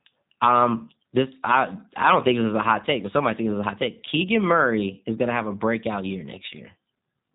um this I I don't think this is a hot take, but somebody thinks this is a hot take. Keegan Murray is going to have a breakout year next year.